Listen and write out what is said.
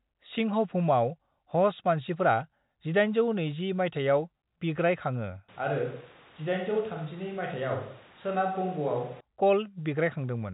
सिंहभूमआव ह'श मानसिफ्रा 1820 मायथाइयाव बिग्रायखाङो आरो 1832 मायथाइयाव सोनाब बंगआव क'ल बिग्रायखांदोंमोन।